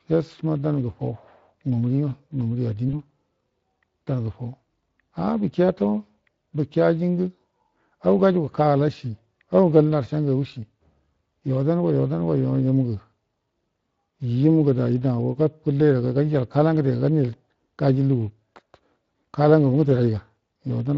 Fes ma dangə fau ngumurima mgumuri adinma dangə fan a'a buke atau buke ajingə an gajugu kalashi an gan larsha ngagushin yo dango yo yim ngə yimngə daji nago gafullayal ga gajiyal kula ngəde, ga gamiyal gaji lugu kala ngagu ngəde raiga yo